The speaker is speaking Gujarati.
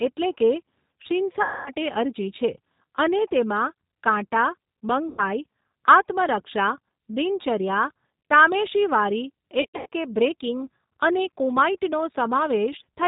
એટલે કે શિન્સા માટે અરજી છે અને તેમાં કાટા, બંકાઈ, આત્મરક્ષા, દિનચર્યા, તામેશીવારી એટલે કે બ્રેકિંગ અને કુમાઇટનો સમાવેશ થઈ